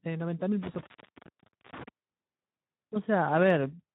eh, 90 mil O sea, a ver,